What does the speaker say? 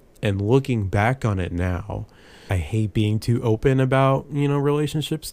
and looking back on it now, I hate being too open about, you know, relationship